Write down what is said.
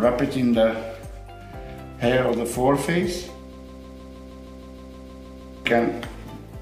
Wrap it in the hair of the foreface. can